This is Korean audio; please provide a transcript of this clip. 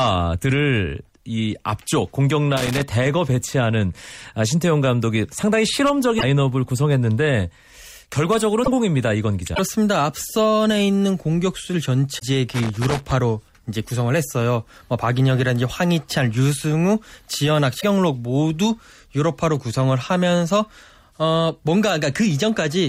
유럽파들을 이 앞쪽 공격 라인에 대거 배치하는 아, 신태용 감독이 상당히 실험적인 라인업을 구성했는데 결과적으로는 대성공입니다. 이건 기자. 그렇습니다. 앞선에 있는 공격수들 전체를 이제 그 유럽파로 이제 구성을 했어요. 뭐 박인혁이라든지 황희찬, 유승우, 지현학, 최경록 모두 유럽파로 구성을 하면서 어 뭔가 그러니까 그 이전까지